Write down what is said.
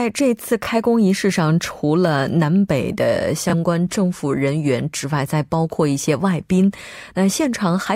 这次开工仪式上，除了南北的相关政府人员之外，再包括一些外宾。那现场还